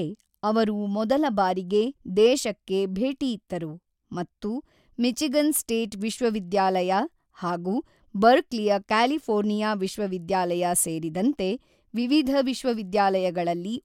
ಅವರು ಮೊದಲಬಾರಿಗೆ ದೇಶಕ್ಕೆ ಭೇಟಿಯಿತ್ತರು ಮತ್ತು ಮಿಚಿಗನ್ ಸ್ಟೇಟ್ ವಿಶ್ವವಿದ್ಯಾಲಯ ಹಾಗೂ ಬರ್ಕ್ಲಿಯ ಕ್ಯಾಲಿಫೋರ್ನಿಯಾ ವಿಶ್ವವಿದ್ಯಾಲಯ ಸೇರಿದಂತೆ ವಿವಿಧ ವಿಶ್ವವಿದ್ಯಾಲಯಗಳಲ್ಲಿ